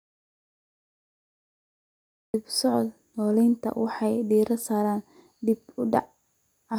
dib-u-soo-noolaynta waxay diiradda saaraan dib-u-dhiska